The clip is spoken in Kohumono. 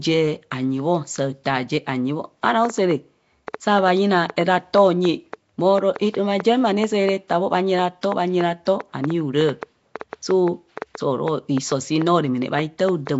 bha noo usere saa bhayina ratoo nyi bhoro etoma jem ani ezeere taa bho bhanyi ratoo bhanyi ratoo ani oraa, so hiso sinne horemene maita hodamo